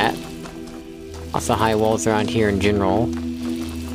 Lots of high walls around here in general.